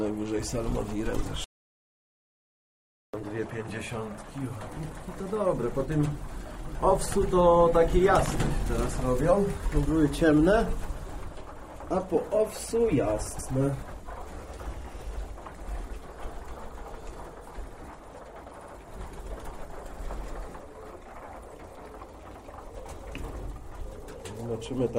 najwyżej salmowirem zaszczepi. tam dwie pięćdziesiątki. I to dobre, po tym owsu to takie jasne teraz robią. To były ciemne, a po owsu jasne. Zobaczymy